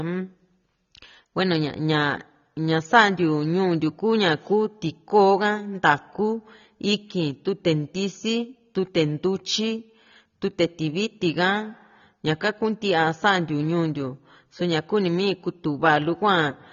ña-m bueno ña ña ña santiu ñuu ntiu ku ñaku tiko ka, ntaa´ku, ikii´n ntisi, tute ntutyi, tute tiviti ka, ñaka kuntia sa´antiu ñuu ntiu so´ña kuni mii kutuva lu´hua